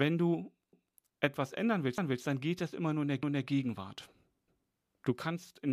wenn du etwas ändern willst, dann geht das immer nur in der Gegenwart. Du kannst in